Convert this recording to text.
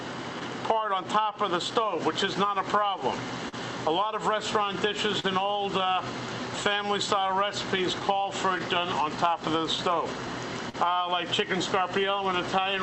part on top of the stove, which is not a problem. A lot of restaurant dishes and old uh, family-style recipes call for it done on top of the stove. Uh, like chicken scarpiello in an Italian